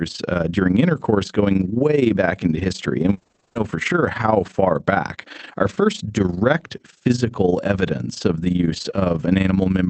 uh, during intercourse going way back into history, and know for sure how far back. Our first direct physical evidence of the use of an animal